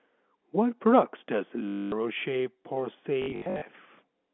what products does La Roche Porsay have